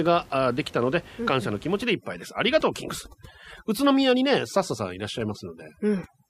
ができたので、感謝の気持ちでいっぱいです。ありがとう、キングス。宇都宮にね、さっささんいらっしゃいますので、うん、